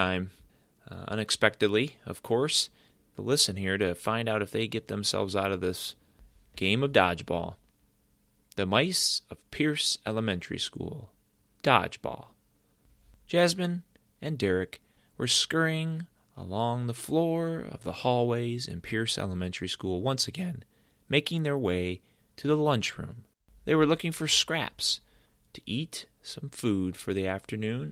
time, uh, unexpectedly, of course. But listen here to find out if they get themselves out of this game of dodgeball. The Mice of Pierce Elementary School. Dodgeball. Jasmine, and Derek were scurrying along the floor of the hallways in Pierce Elementary School once again, making their way to the lunchroom. They were looking for scraps to eat some food for the afternoon